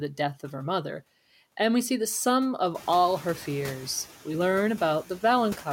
the death of her mother. And we see the sum of all her fears. We learn about the Valonqar